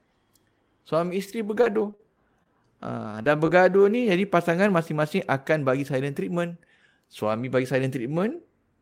Suami isteri bergaduh. Ha, dan bergaduh ni jadi pasangan masing-masing akan bagi silent treatment. Suami bagi silent treatment.